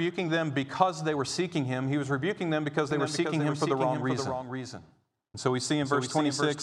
rebuking them because they were seeking him, he was rebuking them because they were seeking him for the wrong reason. And so we see in verse 26